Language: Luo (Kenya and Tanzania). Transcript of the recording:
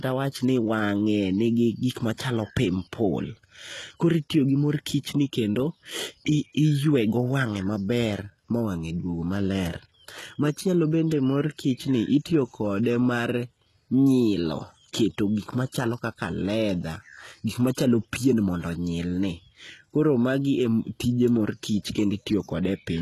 awach ni wang'e nigi gik machalo pimpul, koritiyo gi mor kich ni kendo i iywe go wang'e maber ma wang'e duog maler. Machielo bende mor kich ni itiyo kode mar nyilo, keto gik machalo kaka leather gik machalo pien mondo onyilni. Koro magi e tije mor kich kendi itiyo kode e piny